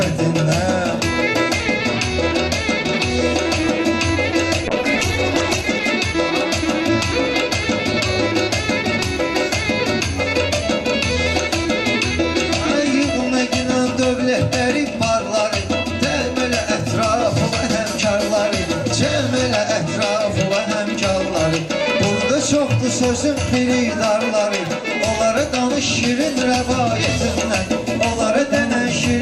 sözüm biridarları Onları danış şirin revayetinden Onları dene şirin